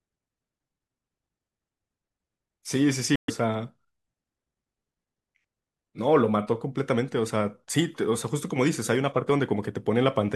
Sí, sí, sí, sea, no, lo mató completamente, o sea, sí, te- o sea, justo como dices, hay una parte donde como que te pone la pantalla